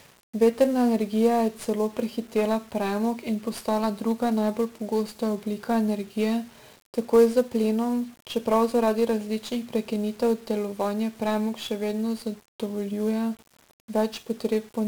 Vetrna energija je celo prehitela premog in postala druga najbolj pogosta oblika energije, takoj za plinom, čeprav zaradi različnih prekinitev delovanja premog še vedno zadovoljuje več potreb po